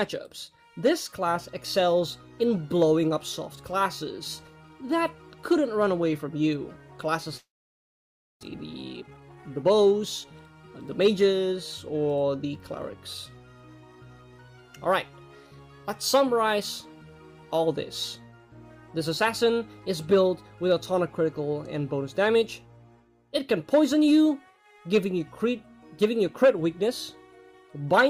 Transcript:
matchups, this class excels in blowing up soft classes that couldn't run away from you. Classes say, the the bows, the mages, or the clerics. Alright, let's summarize all this. This assassin is built with a ton of critical and bonus damage. It can poison you, giving you crit, giving you crit weakness, binds